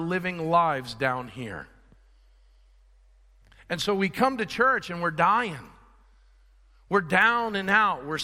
living lives down here. And so we come to church and we're dying. We're down and out. We're